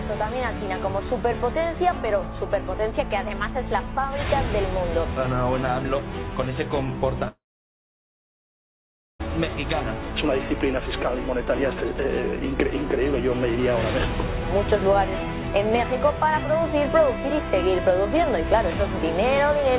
también a China como superpotencia, pero superpotencia que además es la fábrica del mundo. Ah, bueno hablo con ese comportamiento mexicana. Es una disciplina fiscal y monetaria este, eh, increíble, yo me iría ahora mismo. Muchos lugares en México para producir, producir y seguir produciendo. Y claro, eso es dinero, dinero